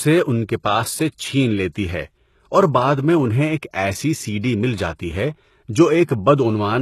اسے ان کے پاس سے چھین لیتی ہے اور بعد میں انہیں ایک ایسی سی ڈی مل جاتی ہے جو ایک بدعنوان